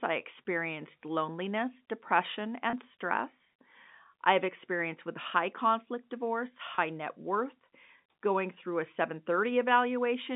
I experienced loneliness, depression, and stress. I have experience with high conflict divorce, high net worth, going through a 730 evaluation,